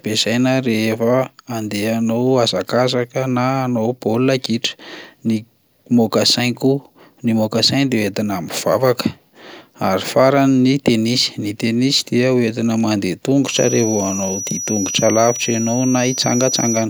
ampiasaina rehefa handeha hanao hazakazaka na hanao baolina kitra; ny mocassin koa, ny mocassin dia hoentina mivavaka; ary farany ny tenisy, ny tenisy dia hoentina mandeha tongotra raha vao hanao dian-tongotra lavitra ianao na hitsangatsangana.